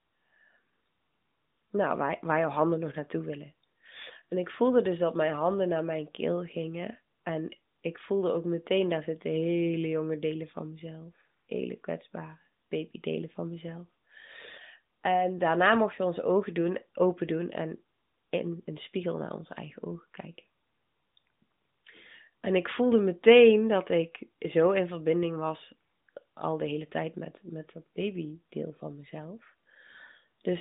nou, waar, waar jouw handen nog naartoe willen. En ik voelde dus dat mijn handen naar mijn keel gingen. En ik voelde ook meteen daar zitten hele jonge delen van mezelf. Hele kwetsbare baby delen van mezelf. En daarna mochten we onze ogen doen, open doen en in een spiegel naar onze eigen ogen kijken. En ik voelde meteen dat ik zo in verbinding was al de hele tijd met, met dat babydeel van mezelf. Dus